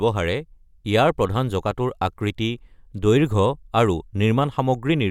ব্যৱহাৰে ইয়াৰ প্ৰধান জঁকাটোৰ আকৃতি, দৈৰ্ঘ্য আৰু নিৰ্মাণ সামগ্ৰী